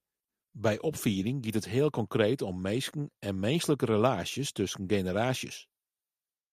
By opfieding giet it heel konkreet om minsken en minsklike relaasjes tusken generaasjes.